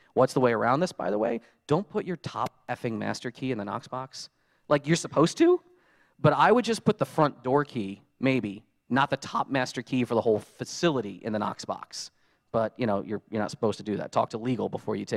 What's the way around this, by the way? Don't put your top effing master key in the Knox box. Like you're supposed to, but I would just put the front door key maybe. Not the top master key for the whole facility in the Knox box. But, you know, you're, you're not supposed to do that. Talk to legal before you take